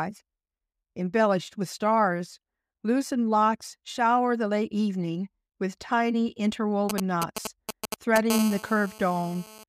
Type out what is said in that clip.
embellished with stars, loosened locks shower the late evening with tiny interwoven knots, threading the curved dome